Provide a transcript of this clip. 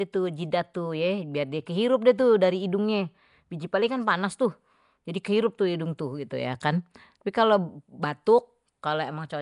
dia tuh jidad tuh ye biar dia kehirup die tuh dari hidungnye, biji pale kan panas tuh jadi ke hirup tuh hidung tuh, gitu ya kan tapi kalau batuk kalau emang